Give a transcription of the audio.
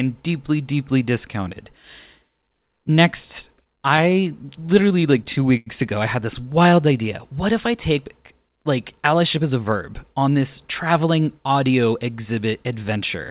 and deeply, deeply discounted. Next, I literally like two weeks ago, I had this wild idea. What if I take like allyship as a verb on this traveling audio exhibit adventure?